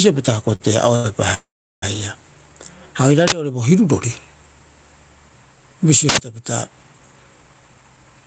Iisio pita hokotea'oepa haia. Ha oiraaarei oo'ore bo hirurori huraibaa bisio hita